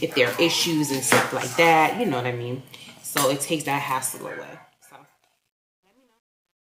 if there are issues and stuff like that you know what i mean so it takes that hassle away so let me know my business